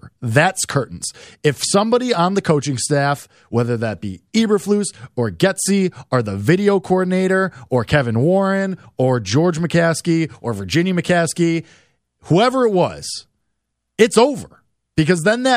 That's curtains. If somebody on the coaching staff, whether that be Eberflus or Getsy or the video coordinator or Kevin Warren or George McCaskey or Virginia McCaskey, whoever it was, it's over. Because then that